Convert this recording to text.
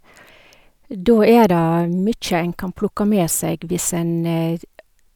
Da er det mye en kan plukke med seg hvis en s